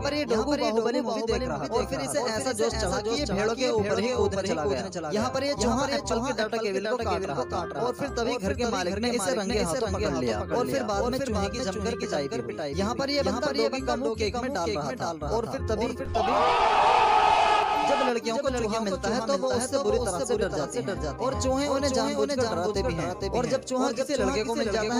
यहाँ पर ये डोगू बाहुबली मूवी देख रहा था और फिर इसे ऐसा जोश चढ़ा कि ये भेड़ों के ऊपर ही कूदने चला गया यहाँ पर ये चूहा एप्पल के डाटा केबिल को काट रहा था और फिर तभी घर के मालिक ने इसे रंगे हाथों पकड़ लिया और फिर बाद में चूहे की जमकर पिटाई भी हुई यहाँ पर यह बंदा डोगी का मुँह केक में डाल रहा था और फिर तभी जब लड़कियों को चूहा मिलता है तो वो उससे बुरी तरह से डर जाती हैं और चूहे उन्हें जानबूझकर डराते भी हैं और जब चूहा किसी लड़के को